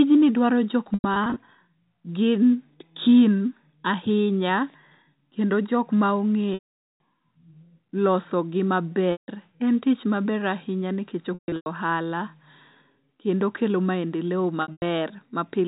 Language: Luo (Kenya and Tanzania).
Tijni dwaro jokma gin keen ahinya kendo jokma ong'eyo losogi maber. En tich maber ahinya nkech okelo ohala kendo okelo maendeleo maber mapile